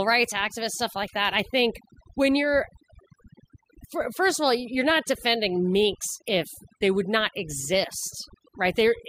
rights activists stuff like that. I think when you're for, first of all, you're not defending minks if they would not exist, right? They're